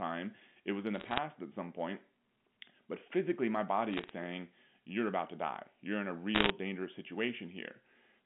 time. It was in the past at some point. But physically, my body is saying, You're about to die. You're in a real dangerous situation here.